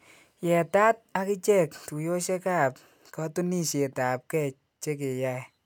Yetat akichek tuyoshek ab kotunishetabge chekeyae